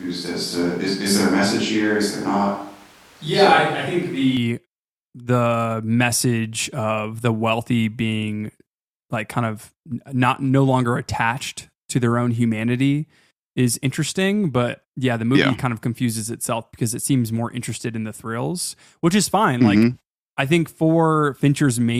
as to is is there a message here? Is there not? Yeah, so. I, I think the the message of the wealthy being like kind of not no longer attached to their own humanity is interesting, but yeah, the movie yeah. kind of confuses itself because it seems more interested in the thrills, which is fine. Mm-hmm. Like I think for Fincher's